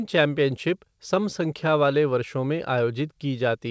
championship सम संख्या वाले वर्षों में आयोजित की जाती